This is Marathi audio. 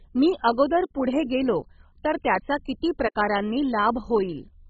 मी अगोदर पुढे गेलो तर त्याचा किती प्रकारांनी लाभ होईल!